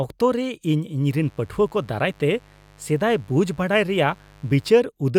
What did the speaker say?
ᱚᱠᱛᱚᱨᱮ, ᱤᱧ ᱤᱧᱨᱮᱱ ᱯᱟᱹᱴᱷᱩᱣᱟᱹ ᱠᱚ ᱫᱟᱨᱟᱭ ᱛᱮ ᱥᱮᱫᱟᱭ ᱵᱩᱡ ᱵᱟᱰᱟᱭ ᱨᱮᱭᱟᱜ ᱵᱤᱪᱟᱹᱨ ᱩᱫᱟᱹᱥ